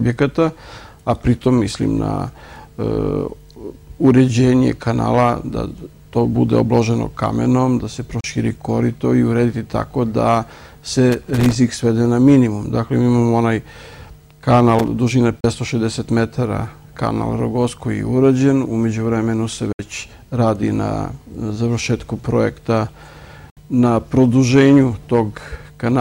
objekata, a pritom mislim na e, uređenje kanala, da to bude obloženo kamenom, da se proširi korito i urediti tako da se rizik svede na minimum. Dakle, imamo onaj kanal dužine 560 metara, kanal Rogos je urađen. Umeđu vremenu se već radi na završetku projekta na produženju tog kanala